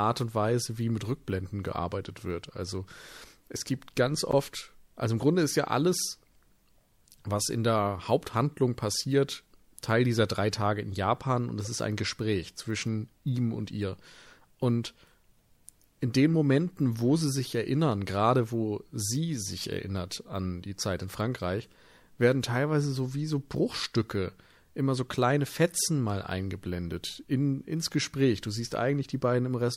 Art und Weise, wie mit Rückblenden gearbeitet wird. Also es gibt ganz oft, also im Grunde ist ja alles, was in der Haupthandlung passiert, Teil dieser drei Tage in Japan und es ist ein Gespräch zwischen ihm und ihr. Und in den Momenten, wo sie sich erinnern, gerade wo sie sich erinnert an die Zeit in Frankreich, werden teilweise so wie so Bruchstücke, immer so kleine Fetzen mal eingeblendet in, ins Gespräch. Du siehst eigentlich die beiden im